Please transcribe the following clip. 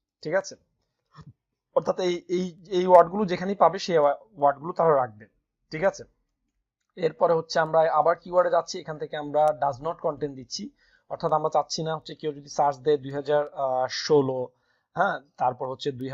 ঠিক আছে অর্থাৎ এই এই এই ওয়ার্ডগুলো যেখানেই পাবে সেই ওয়ার্ডগুলো তারা রাখবে ঠিক আছে এরপরে হচ্ছে আমরা আবার কিওয়ার্ডে যাচ্ছি এখান থেকে আমরা ডাজ নট কন্টেন্ট দিচ্ছি অর্থাৎ আমরা চাচ্ছি না হচ্ছে কেউ যদি সার্চ দেয় দুই হ্যাঁ তারপর হচ্ছে দুই